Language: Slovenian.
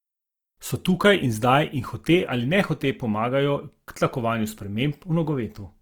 So tukaj in zdaj in hote ali nehote pomagajo k tlakovanju sprememb v nogometu.